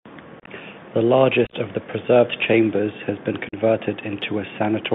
The largest of the preserved chambers has been converted into a sanatorium.